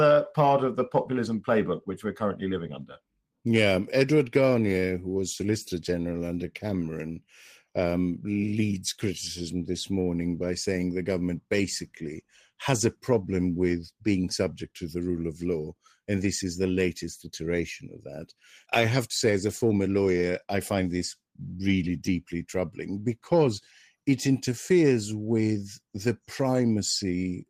part of the populism playbook which we're currently living under. Yeah, um, Edward Garnier, who was Solicitor General under Cameron, um, leads criticism this morning by saying the government basically has a problem with being subject to the rule of law, and this is the latest iteration of that. I have to say, as a former lawyer, I find this really deeply troubling because it interferes with the primacy